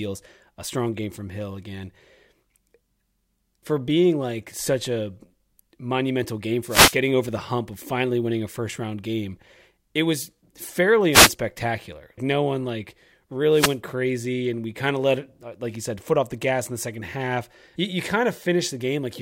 A strong game from Hill again. For being like such a monumental game for us, getting over the hump of finally winning a first round game, it was fairly unspectacular. No one like really went crazy and we kind of let it, uh, like you said, foot off the gas in the second half. You, you kind of finished the game like you